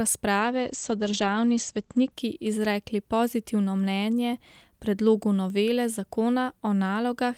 razprave so državni svetniki izrekli pozitivno mnenje predlogu novele zakona o nalogah